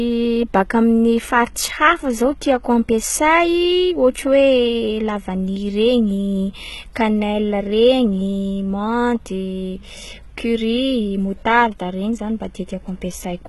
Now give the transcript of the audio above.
baka amin’ny faritsy hafa zao tiàko ampiasay, ohatry hoe la vanille regny i, canelle regny i, menthe i, curry i, moutarde a, regny zany mba tiàtiàko ampiasay